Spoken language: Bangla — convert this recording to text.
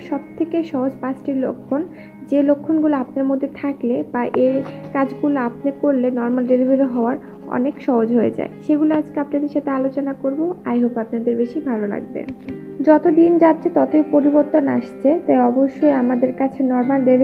সব থেকে সহজ পাঁচটি লক্ষণ যে লক্ষণগুলো আপনার মধ্যে থাকলে বা এই কাজগুলো আপনি করলে নর্মাল ডেলিভারি হওয়ার অনেক সহজ হয়ে যায় সেগুলো আজকে আপনাদের সাথে আলোচনা করব আই হোপ আপনাদের বেশি ভালো লাগবে যত দিন যাচ্ছে ততই পরিবর্তন আসছে তাই অবশ্যই আমাদের কাছে নর্মাল